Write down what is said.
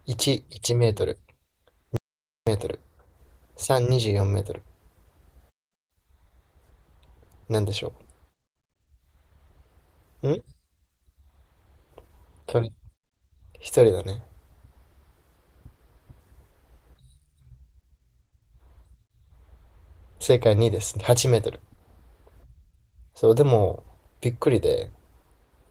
?1、1メートル。メートル。3、24メートル。なんでしょうん鳥。一人だね。正解2です。8メートル。そう、でも、びっくりで、